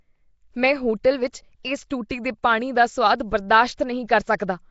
ਮੈਂ ਹੋਟਲ ਵਿੱਚ ਇਸ ਟੂਟੀ ਦੇ ਪਾਣੀ ਦਾ ਸੁਆਦ ਬਰਦਾਸ਼ਤ ਨਹੀਂ ਕਰ ਸਕਦਾ,